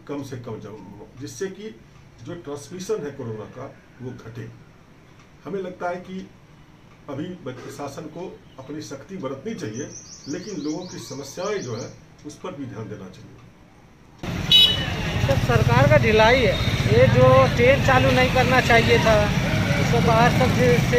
कम से कम जिससे कि जो ट्रांसमिशन है कोरोना का वो घटे हमें लगता है कि अभी प्रशासन को अपनी शक्ति बरतनी चाहिए लेकिन लोगों की समस्याएं जो है उस पर भी ध्यान देना चाहिए सरकार का ढिलाई है ये जो ट्रेन चालू नहीं करना चाहिए था उसको बाहर सब से